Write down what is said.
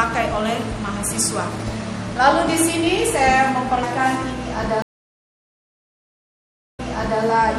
terpakai oleh mahasiswa. Lalu di sini saya memperlihatkan ini adalah